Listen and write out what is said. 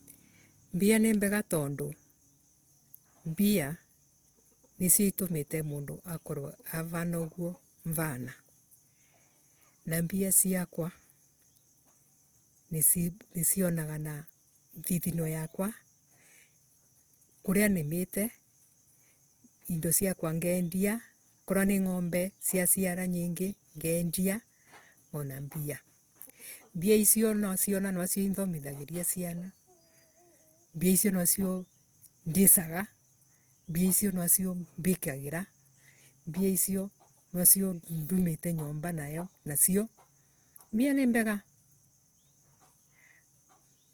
Mbia ni mbega tondu mbia nicio itumitemundu avana uguo mvana. Mbia ciakwa nicionaga na nthithino yakwa kuria nimite. indo ciakwa ngendia akonwo ni ngombe ciaciara nyingi ngendia ngona mbia. Mbia icio naciona nwacio inthomi thagiria ciana mbia icio nwacio ndicaga mbia icio nwacio mbikagira mbia icio nwacio ndumite nyomba nayo Nacio. Mbia ni mbega.